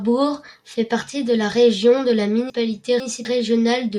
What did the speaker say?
Harbour fait partie de la région d' de la municipalité régionale de